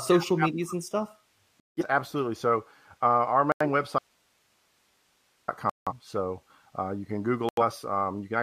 social yeah, medias and stuff? absolutely. So uh, our main website brainypixel.com. So uh, you can Google us. Um, you can